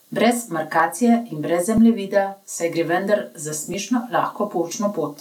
Brez markacije in brez zemljevida, saj gre vendar za smešno lahko poučno pot!